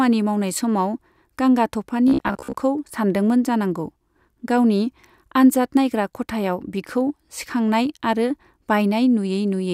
खामानि मावनाय समाव गांगाथफानि आखुखौ सानदोंमोन जानांगौ, गावनि आन्जाद नायग्रा खथायाव बिखौ सिखांनाय आरो बायनाय नुयै नुयै।